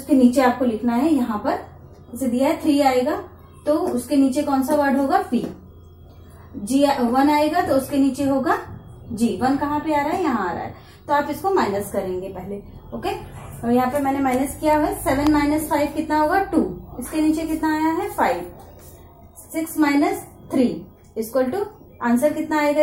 उसके नीचे आपको लिखना है यहाँ पर जैसे दिया है थ्री आएगा तो उसके नीचे कौन सा वर्ड होगा पी जी वन आएगा तो उसके नीचे होगा जी वन कहाँ पे आ रहा है यहाँ आ रहा है तो आप इसको माइनस करेंगे पहले ओके और यहाँ पे मैंने माइनस किया हुआ है सेवन माइनस फाइव कितना होगा टू इसके नीचे कितना आया है फाइव सिक्स माइनस थ्री इसको टू आंसर कितना आएगा